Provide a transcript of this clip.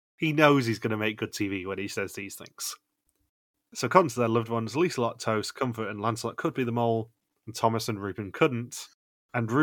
He knows he's going to make good TV when he says these things. So, comes to their loved ones, Lancelot Toast, Comfort, and Lancelot could be the mole, and Thomas and Ruben couldn't. And